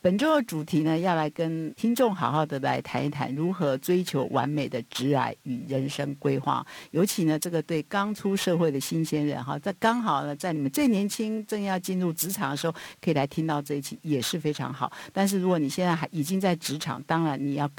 本周的主题呢，要来跟听众好好的来谈一谈如何追求完美的职癌与人生规划。尤其呢，这个对刚出社会的新鲜人哈，在刚好呢，在你们最年轻、正要进入职场的时候，可以来听到这一期也是非常好。但是如果你现在还已经在职场，当然你要